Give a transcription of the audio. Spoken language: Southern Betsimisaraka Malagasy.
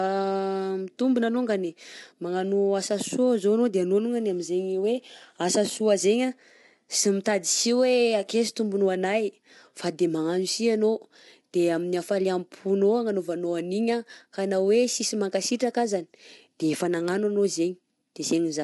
Mitombona longany, magnano asa soa zao anao de anao nognany amzay hoe asa soa zegny sy mitady sy hoe akeza tombony ho anahy fa de magnano sy anao de amin'ny hafaliam-ponao no anaovanao agn'iny ka na oe sisy mankasitraka azany, defa nagnano enao zegny de zegny